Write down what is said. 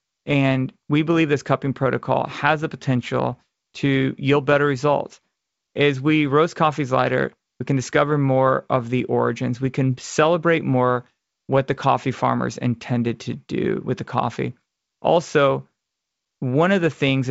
And we believe this cupping protocol has the potential to yield better results. As we roast coffees lighter, we can discover more of the origins. We can celebrate more what the coffee farmers intended to do with the coffee. Also, one of the things